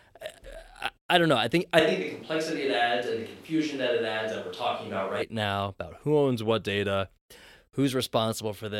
Uh, I, I, don't know. I think I think the complexity it adds and the confusion that it adds that we're talking about right now about who owns what data, who's responsible for